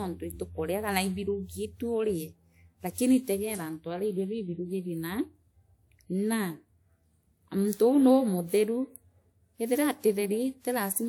nontu itukuria kanaa ibirugi tu urie lakini tegera antu aria irio bii birugiri naa na muntu uu nuumutheru ethira atitheri ti lazima